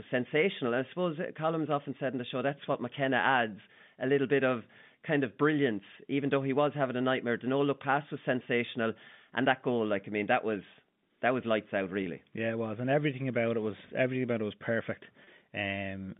was sensational. And I suppose Colm's often said in the show that's what McKenna adds a little bit of kind of brilliance, even though he was having a nightmare. The no look pass was sensational, and that goal, like I mean, that was that was lights out, really. Yeah, it was, and everything about it was everything about it was perfect. Um,